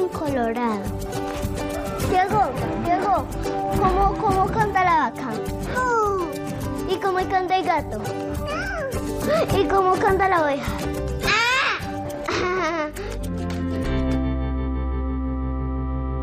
colorado. Diego! diego ¿Cómo, cómo canta la vaca? ¿Y cómo canta el gato? ¿Y cómo canta la oveja? Ah.